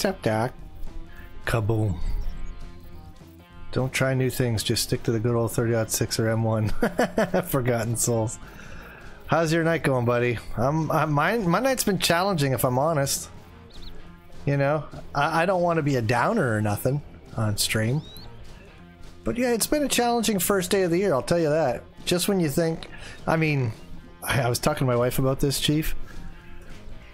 up, Doc? Kaboom. Don't try new things, just stick to the good old 30-06 or M1. Forgotten Souls. How's your night going, buddy? I'm, I'm, my, my night's been challenging, if I'm honest. You know, I, I don't want to be a downer or nothing on stream. But yeah, it's been a challenging first day of the year, I'll tell you that. Just when you think, I mean, I, I was talking to my wife about this, Chief.